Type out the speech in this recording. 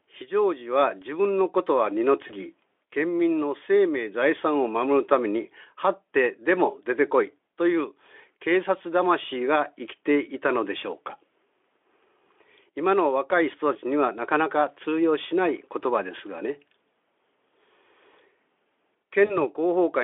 非常時は自分のことは二の次県民の生命財産を守るために張ってでも出てこいという警察魂が生きていたのでしょうか今の若い人たちにはなかなか通用しない言葉ですがね県の広報官